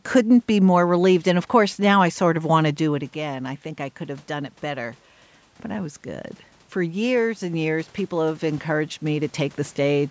couldn't be more relieved. And of course, now I sort of want to do it again. I think I could have done it better, but I was good. For years and years, people have encouraged me to take the stage